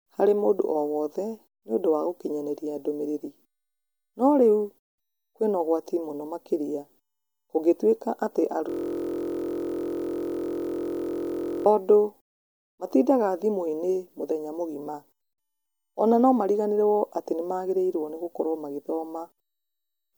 harĩ mũndu o wothe nĩũndũ wa gũkinyanĩria ndũmĩrĩri no rĩu kwĩna ũgwati mũno makĩria kũngĩtuĩka atĩ arutwo Tondũ matindaga thimũ-inĩ mũthenya mũgima ona nĩ mariganagĩrwo atĩ nĩ maagĩrĩirwo nĩ gũkorwo magĩthoma,